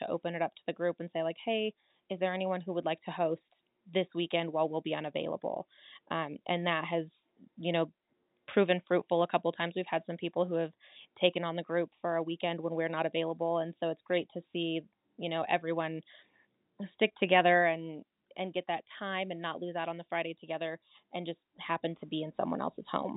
to open it up to the group and say like hey is there anyone who would like to host this weekend while we'll be unavailable. Um, and that has, you know, proven fruitful a couple times. We've had some people who have taken on the group for a weekend when we're not available. And so it's great to see, you know, everyone stick together and and get that time and not lose out on the Friday together and just happen to be in someone else's home.